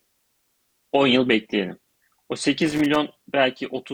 10 yıl bekleyelim. O 8 milyon belki 30